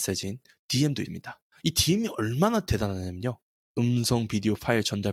메시지인 DM도 있습니다. 이 DM이 얼마나 대단하냐면요. 음성 비디오 파일